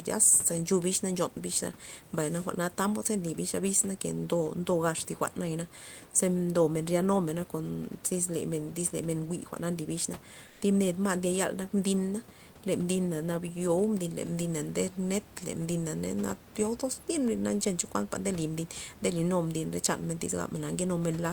zyasa nchub bix na nchon bix za mbay jwa'na tamod nly bix abis na ke- ke ndo gax thi jwa'n nayana, ze ndomen ryanu men nakon zi iz men jwi' jwa'na nly bix na, thi ned ma' ndye yal nak mdin na le mdina nabyo'u mdina, le mdina nde net le mdin na- nabyo'u tinmdin na nchenta kuan nde li mdin nde linu mdin re chan men tyz gab men nke numen laz